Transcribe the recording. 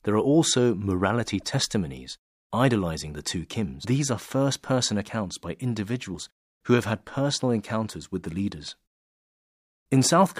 there are also morality testimonies idolizing the two Kims. These are first person accounts by individuals who have had personal encounters with the leaders. In South